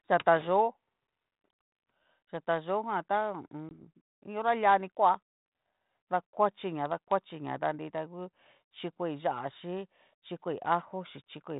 Yatayó yatayójan ta iin hora liani kua, dakuachiña dakuachiña ta nrita ngu chikoi ya'a xhí, chikoi ajoxhí, chiko